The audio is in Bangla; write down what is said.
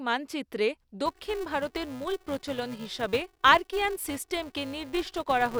মানচিত্রে দক্ষিণ ভারতের মূল প্রচলন হিসাবে আর্কিয়ান সিস্টেমকে নির্দিষ্ট করা